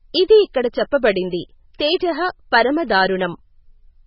ఇది ఇక్కడ చెప్పబడింది తేజః పరమ దారుణం.